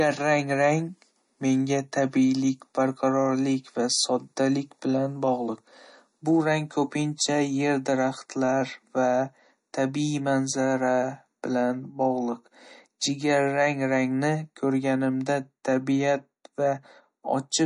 Jigarrang rang menga tabiiylik, barqarorlik va soddalik bilan bog'liq. Bu rang ko'pincha yer, daraxtlar va tabiiy manzara bilan bog'liq. Jigarrang rangni ko'rganimda, tabiat va ochiq